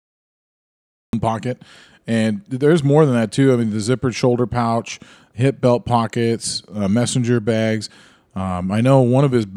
pocket. And there's more than that too. I mean, the zippered shoulder pouch, hip belt pockets, uh, messenger bags. Um, I know one of his